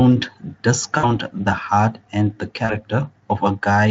don't discount the heart and the character of a guy